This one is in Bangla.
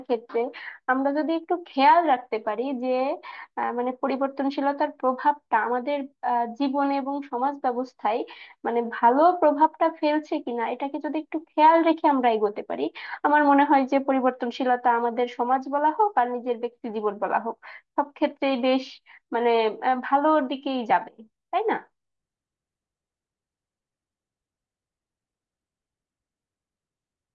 ক্ষেত্রে আমরা যদি একটু খেয়াল রাখতে পারি যে আহ, মানে পরিবর্তনশীলতার প্রভাবটা আমাদের আহ, জীবনে এবং সমাজ ব্যবস্থায় মানে ভালো প্রভাবটা ফেলছে কিনা এটাকে যদি একটু খেয়াল রেখে আমরা এগোতে পারি আমার মনে হয় যে পরিবর্তনশীলতা আমাদের সমাজ বলা হোক আর নিজের ব্যক্তি জীবন বলা হোক সব ক্ষেত্রেই বেশ মানে আহ, ভালোর দিকেই যাবে তাই না